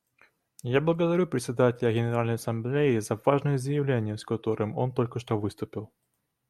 Я благодарю Председателя Генеральной Ассамблеи за важное заявление, с которым он только что выступил.